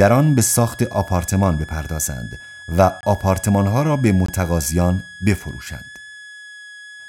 در آن به ساخت آپارتمان بپردازند و ها را به متقاضیان بفروشند.